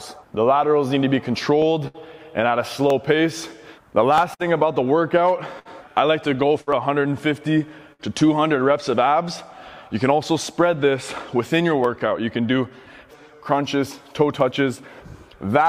The laterals need to be controlled and at a slow pace. The last thing about the workout, I like to go for 150 to 200 reps of abs. You can also spread this within your workout. You can do crunches, toe touches.